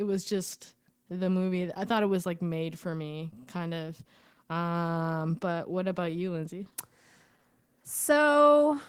was just the movie. I thought it was like made for me, kind of. Um, but what about you, Lindsay? So,